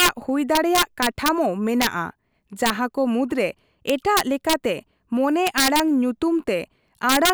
ᱦᱩᱭᱫᱟᱲᱮᱭᱟᱜ ᱠᱟᱴᱷᱟᱢᱳ ᱢᱮᱱᱟᱜᱼᱟ, ᱡᱟᱦᱟ ᱠᱚ ᱢᱩᱫᱽᱨᱮ ᱮᱴᱟᱜ ᱞᱮᱠᱟᱛᱮ ᱢᱚᱱᱮᱼᱟᱲᱟᱝ ᱧᱩᱛᱩᱢ ᱛᱮ ᱟᱲᱟᱝ